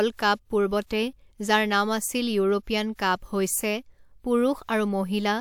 cup পূৰ্বতে যাৰ নাম আছিল ইউৰোপিয়ান কাপ হৈছে পুৰুষ আৰু মহিলা